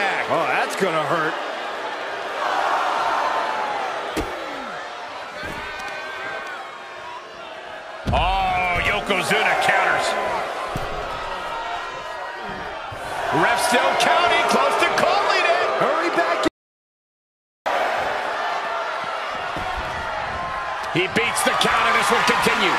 Oh, that's going to hurt. Oh, Yokozuna counters. Ref still counting, close to calling it. Hurry back He beats the count, and this one continues.